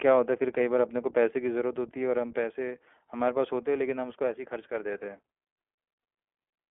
क्या होता है फिर कई बार अपने को पैसे की ज़रूरत होती है और हम पैसे हमारे पास होते हैं लेकिन हम उसको ऐसे ही खर्च कर देते